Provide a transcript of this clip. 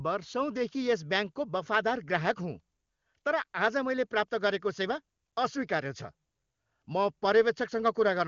वर्षौँदेखि यस ब्याङ्कको वफादार ग्राहक हुँ, तर आज मैले प्राप्त गरेको सेवा अस्वीकार्य छ। म पर्यवेक्षकसँग कुरा